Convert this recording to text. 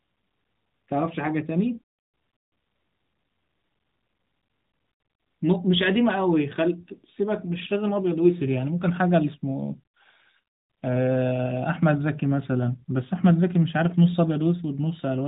تعرفش حاجة تاني م- مش قديمة قوي خل... سيبك مش لازم ابيض واسود يعني ممكن حاجة اللي اسمه آه، احمد زكي مثلا بس احمد زكي مش عارف نص ابيض واسود نص الوان